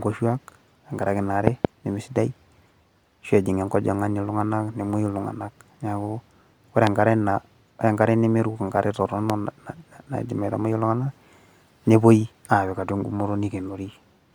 inkoshuaak. tenkaraki ina are neme sidai. ashu ejing enkojing'ani iltunganak, nemuoyu iltunganak, neeku ore enkare nemeruko, toronok naaidim aitamoyia iltunganak, nepuoi aapik atua eng'umoto nikinori.